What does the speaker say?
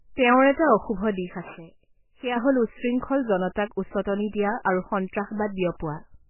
তেওঁৰ এটা অশুভ দিশ আছে, সেয়া হ'ল উচ্ছৃংখল জনতাক উচটনি দিয়া আৰু সন্ত্ৰাসবাদ বিয়পোৱা।